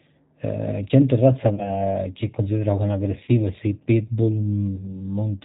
Qentë e racave që konsiderohen agresive, si Pitbullët, mund